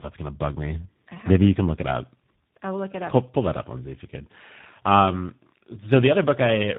that's gonna bug me. Maybe to. you can look it up. I will look it up. Pull, pull that up, Lindsay, if you could. Um, so the other book I